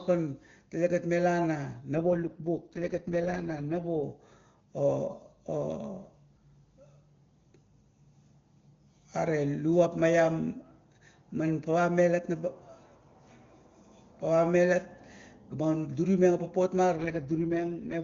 karukan talegat mela na nap olukbuk, talegat mela na nap are luvap maiam. Ma pafameme nabaut, pafan metat, man durimeng papotma talegat mevara